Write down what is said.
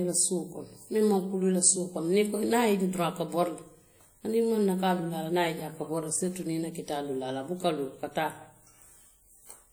tara i suo kono, miŋ maŋ kuluu i la suo kono, niŋ a je doroŋ a ka bori le hani maŋ naki a bala la niŋ a ye i je a ka bori le sirituu niŋ i nakita a la niŋ a ye i je, a buka loo, a ka taa le.